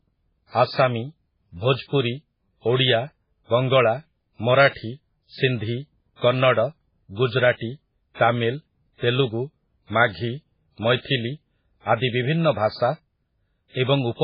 ଆସାମୀ, ଭୋଜପୁରୀ, ଓଡ଼ିଆ, ବଙ୍ଗଳା, ମରାଠୀ, ସିନ୍ଧି, କନ୍ନଡ, ଗୁଜରାଟୀ, ତାମିଲ, ତେଲୁଗୁ, ମାଘୀ, ମୈଥିଲି ଆଦି ବିଭିନ୍ନ ଭାଷା ଏବଂ